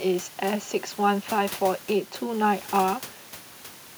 is S six one five four eight two nine R